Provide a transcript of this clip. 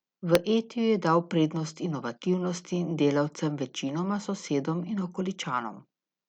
V Etiju je dal prednost inovativnosti in delavcem, večinoma sosedom in okoličanom.